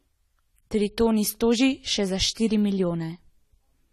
Tritonis toži še za štiri milijone.